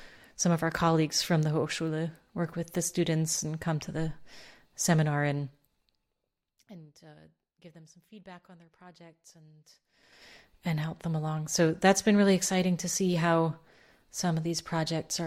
some of our colleagues from the Hochschule work with the students and come to the seminar and and uh, give them some feedback on their projects and and help them along. So that's been really exciting to see how some of these projects